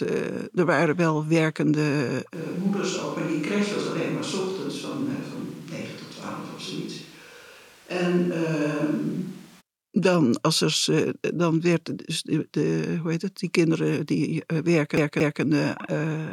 eh, er waren wel werkende eh, moeders ook, maar die crash was alleen maar ochtends van, uh, van 9 tot 12 of zoiets. En ehm, dan, als er, dan werd dus de, de, hoe heet het, die kinderen die werkende